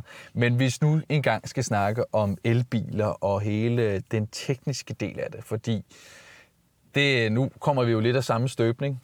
Men hvis nu engang skal snakke om elbiler og hele den tekniske del af det, fordi det, nu kommer vi jo lidt af samme støbning,